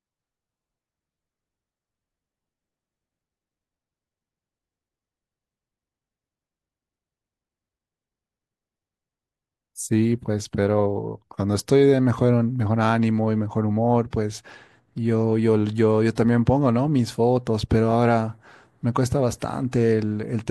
Sí, pues, pero cuando estoy de mejor, mejor ánimo y mejor humor, pues... Yo, yo, yo, yo también pongo, ¿no? Mis fotos, pero ahora me cuesta bastante el, el